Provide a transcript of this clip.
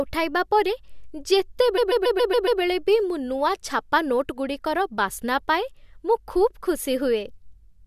ଉଠାଇବା ପରେ, ଯେତେବେଳେ ବି ମୁଁ ନୂଆ ଛାପା ନୋଟ୍ ଗୁଡ଼ିକର ବାସ୍ନା ପାଏ, ମୁଁ ଖୁବ୍ ଖୁସି ହୁଏ।